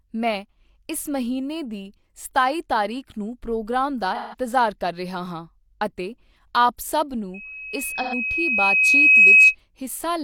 ਮੈਂ ਇਸ ਮਹੀਨੇ ਦੀ ਸਤਾਈ ਤਾਰੀਖ ਨੂੰ ਪ੍ਰੋਗਰਾਮ ਦਾ ਇੰਤਜ਼ਾਰ ਕਰ ਰਿਹਾ ਹਾਂ ਅਤੇ ਆਪ ਸਭ ਨੂੰ ਇਸ ਅਨੂਠੀ ਬਾਤਚੀਤ ਵਿੱਚ ਹਿੱਸਾ